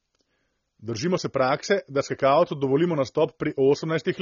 Držimo se prakse, da skakalcu dovolimo nastop pri osemnajstih